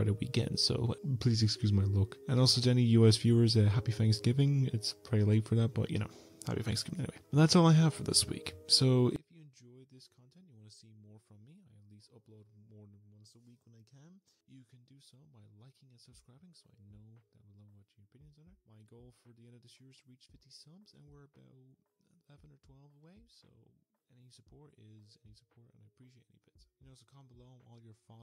weekend, so please excuse my look. And also to any US viewers, uh, happy Thanksgiving. It's pretty late for that, but you know, Happy Thanksgiving anyway. And that's all I have for this week. So if you enjoyed this content, you want to see more from me, I at least upload more than once a week when I can, you can do so by liking and subscribing so I know down love what your opinions on it. My goal for the end of this year is to reach 50 subs and we're about 11 or 12 away, so any support is any support, and I appreciate any bits. You know, so comment below all your thoughts